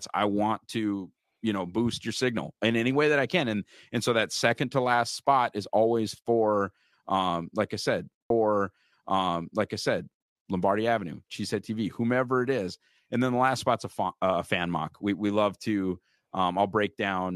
I want to you know boost your signal in any way that I can. And and so that second to last spot is always for um like I said Lombardi Avenue, Cheesehead TV, whomever it is. And then the last spot's a, fa- a fan mock. We we love to um I'll break down